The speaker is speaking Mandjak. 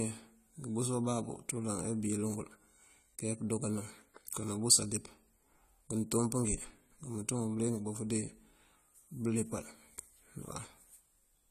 ngëbus bá bababú uncú uloŋ ayá bëyël ngël kayá pëndo kánëm, kon ubus alíp. Ngëntúmp ngí ngëmënţu ngun bëliyëng abof dí bëlípal.